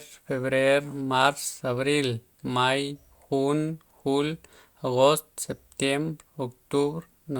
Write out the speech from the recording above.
febrer mars abril may jun jul agost septiem octubr